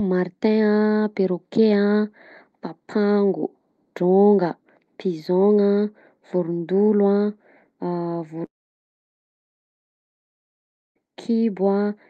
martin a, perroquet a, papango, dronga, pigeon-gna, vorodolo a, kibo a,